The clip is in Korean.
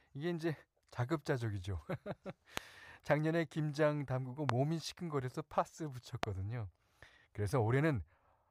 이게 이제 자급자족이죠. 작년에 김장 담그고 몸이 시큰거려서 파스 붙였거든요. 그래서 올해는